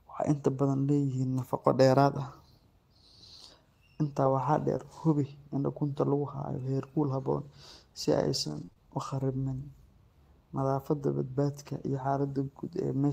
waxee inta badan deraad ah inta waxaa der ukunta lagu hayo her cusub u qaribme